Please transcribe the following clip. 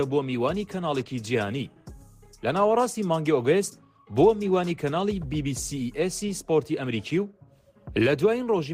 دەبووە میوانی کەناڵێکی جیهانی لە ناوەڕاستی مانگی ئۆگەست بۆ میوانی کەناڵی BBCسی سپۆرتی ئەمریکی و لە دوایین ڕۆژی